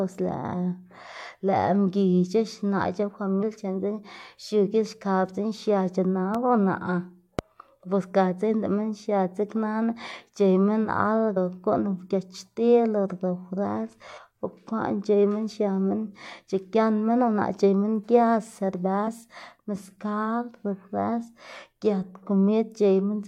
bos lëꞌ lëꞌ mgiy ic̲h̲ë xnaꞌ ic̲h̲ë famil c̲h̲en dzekna xiu gilxkab dzekna xia c̲h̲inab unaꞌ bos ga dzekna lëꞌ minn dzeknana c̲h̲ey minn algo guꞌn nak giachtil o refresk bukwaꞌn c̲h̲ey minn xia minn c̲h̲igan minn unaꞌ c̲h̲ey minn gias, serbës, meskal, refresk, giat komid c̲h̲ey minn